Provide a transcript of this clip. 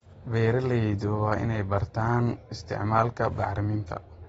Beeralayda waa inay bartaan isticmaalka bacriminta.